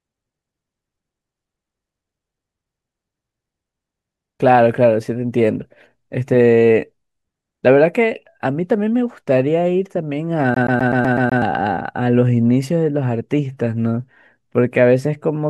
Claro, claro, sí te entiendo. Este, la verdad que a mí también me gustaría ir también a, a- a- a los inicios de los artistas, ¿no? Porque a veces como